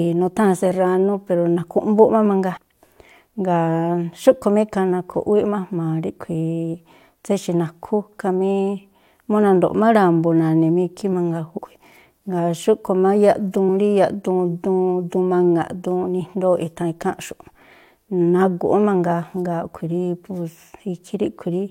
nutháa̱n serránú, pero na̱khu̱ꞌmbúꞌ má mangaa, jngáa̱ xúꞌkhui̱ má ikhaa na̱khu̱ꞌwíꞌ má jma̱a ríꞌkhui̱ tséxi̱ nakhú, khamí mú nando̱ꞌ má ra̱mbu̱ na̱ni̱ má ikhí mangaa júꞌkhui̱. Jngáa̱ xúꞌkhui̱ má yaꞌduun rí yaꞌduun duun duun maŋa̱ꞌ, duun nijndooꞌ i̱tha̱an ikháa̱nꞌxu̱, nagu̱ꞌ má manga, jngáa̱ a̱ꞌkhui̱ rí pos ikhí ríꞌkhui̱ rí